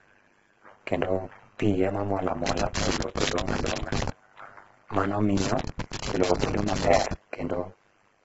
kendo pii ema mol amola to lowo to dong' adong'a. Mano mio lowo bedo maber kendo